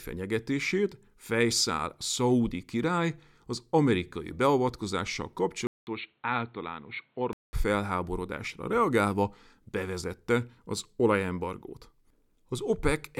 fenyegetését, Fejszál Szaudi király az amerikai beavatkozással kapcsolatos általános arab felháborodásra reagálva bevezette az olajembargót. Az OPEC